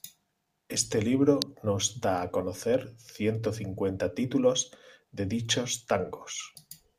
Este libro nos da a conocer ciento cincuenta títulos de dichos tangos.